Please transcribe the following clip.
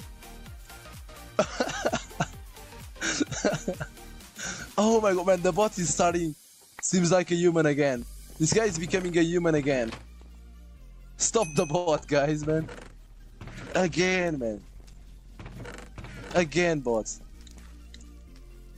oh my god, man, the bot is starting... Seems like a human again. This guy is becoming a human again. Stop the bot, guys, man. Again, man. Again, bots.